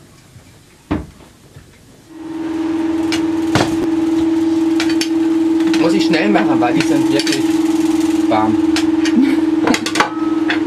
Muss ich schnell machen, weil die sind wirklich warm.